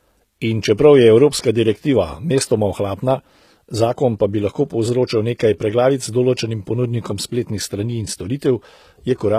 In čeprav je evropska direktiva mestoma ohlapna, zakon pa bi lahko povzročal nekaj preglavic določenim ponudnikom spletnih strani in storitev, je